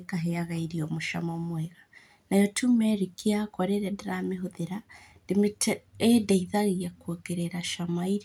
kaheaga irio mũcamo mwega. Nayo tiumeriki yakwa rĩrĩa ndĩramĩhuthĩra, ĩndeithagia kuongerera cama